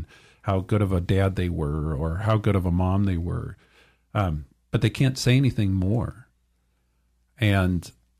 how good of a dad they were or how good of a mom they were. Um, but they can't say anything more. And